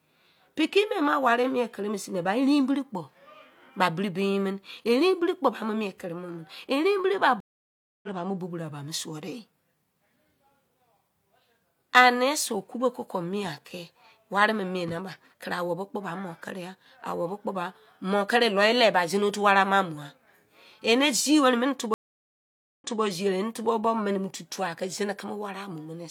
peki me ma ware mien kere mo sin ne ba erin buru kpo ba bri bin mene, erin bri kpo ba mo mien kere mo mene erin bri ba bo kere ba bo bobuni ba suwude ye ane se okubo ke ka mien ake ware me mien na gba kere awobo kpo ba mo kereai awobo kpo mo kere zine otu ware ama mughan. Ene zi were me tubo ziwere me tubo o bo me mene mo tu ke zine keme ware mune